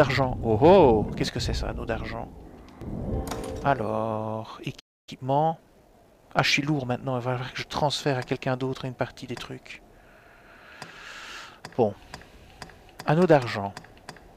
d'argent. Oh, oh Qu'est-ce que c'est ça, anneau d'argent Alors, équipement... Ah, je suis lourd maintenant. Il va falloir que je transfère à quelqu'un d'autre une partie des trucs. Bon. Anneau d'argent.